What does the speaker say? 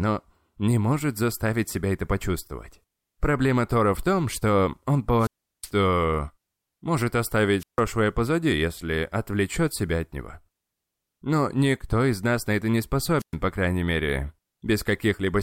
но не может заставить себя это почувствовать. Проблема Тора в том, что он полагает, что может оставить прошлое позади, если отвлечет себя от него. Но никто из нас на это не способен, по крайней мере, без каких-либо